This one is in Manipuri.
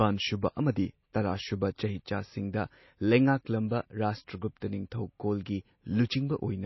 ꯅꯤꯄꯥꯟꯁꯨꯕ ꯑꯃꯗꯤ ꯇꯔꯥꯁꯨꯕ ꯆꯍꯤꯆꯥꯁꯤꯡꯗ ꯂꯩꯉꯥꯛꯂꯝꯕ ꯔꯥꯁꯇ꯭ꯔꯒꯨꯞꯇꯥ ꯅꯤꯡꯊꯧꯀꯣꯜꯅ ꯂꯨꯆꯤꯡꯕ ꯑꯣꯏꯅ